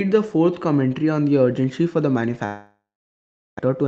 the fourth commentary on the urgency for the manufacturing sector to